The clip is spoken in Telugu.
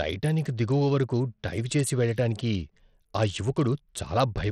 టైటానిక్ దిగువ వరకు డైవ్ చేసి వెళ్ళడానికి ఆ యువకుడు చాలా